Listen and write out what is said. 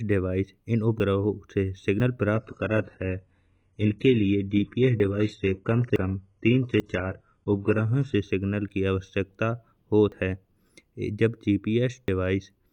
आप एके करीब में देख सकत बड़ी स्पष्ट और बड़े तरीकों से एको